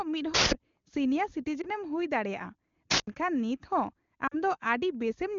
ᱢᱤᱫᱦᱚᱲ ᱥᱤᱱᱤᱭᱟᱨ ᱥᱤᱴᱤᱡᱮᱱᱮᱢ ᱦᱩᱭ ᱫᱟᱲᱮᱭᱟᱜᱼᱟ, ᱢᱮᱱᱠᱷᱟᱱ ᱱᱤᱛ ᱦᱚᱸ ᱟᱢ ᱫᱚ ᱟᱹᱰᱤ ᱵᱮᱥᱮᱢ